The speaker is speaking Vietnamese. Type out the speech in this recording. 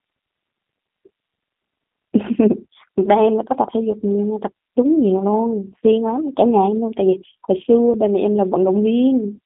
ba em là có tập thể dục nha, tập đúng nhiều luôn siêng lắm cả nhà em luôn tại vì hồi xưa ba mẹ em là vận động viên